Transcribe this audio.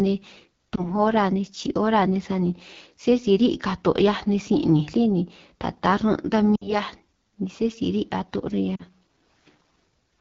nej tunj ora nej chi ora nej, sani sé si ri' kato' 'hiaj nej sin' 'nínj lí ni ta taran' ta min 'hiaj ni sé si ri' kato'.